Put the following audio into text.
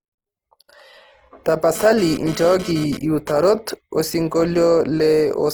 tapasali nchooki iutarot osingolio le